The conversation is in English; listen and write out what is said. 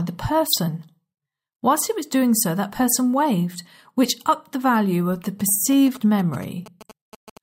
the person. Whilst it was doing so, that person waved, which upped the value of the perceived memory,